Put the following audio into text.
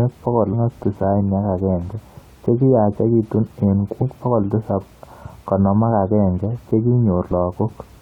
291 chekiyachekitu eng kwonyik 751 chekinyoor lagok